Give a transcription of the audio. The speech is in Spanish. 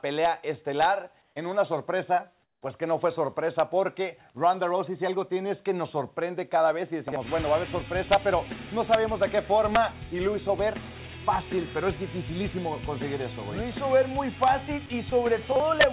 pelea estelar en una sorpresa. Pues que no fue sorpresa porque Ronda Rousey si algo tiene es que nos sorprende cada vez y decíamos, bueno, va a haber sorpresa, pero no sabíamos de qué forma y lo hizo ver fácil, pero es dificilísimo conseguir eso, güey. Lo hizo ver muy fácil y sobre todo la